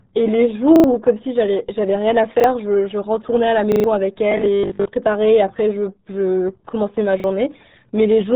Et les jours où, comme si j'avais j'avais rien à faire, je, je retournais à la maison avec elle et je me préparais et après je, je commençais ma journée. Mais les jours